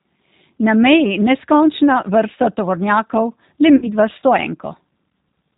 Na meji neskončna vrsta tovornjakov, le midva s stoenko.